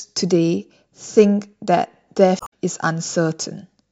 today think that their is uncertain